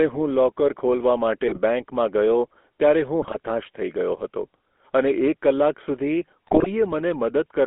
હું લોકર ખોલવા માટે બેંકમાં ગયો ત્યારે હું હતાશ થઈ ગયો હતો અને એક કલાક સુધી કોઈએ મને મદદ